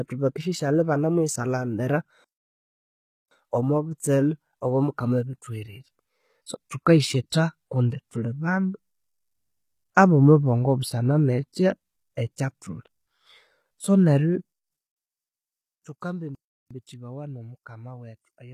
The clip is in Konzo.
bethu bakisyasighalha ibanemu yisalhaghandira omobutseme obomukama abirithuhererya so thukayisyetha kundi thulhibandu abomubongo busana nekya thuli so neryo thukambembethibawa no mukama wethu oyo